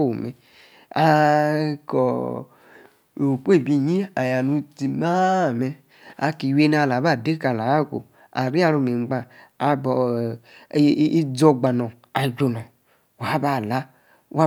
mer ahkor. okpebi-inyi. aya prostie maa-mer. aki-iwi ene-orr ala-ba dekalor. agu. ariarey omo-egba. abor-izo-gba nor. waba lah. waa.